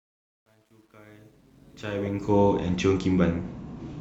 Tan Choo Kai Chay Weng Yew and Cheo Kim Ban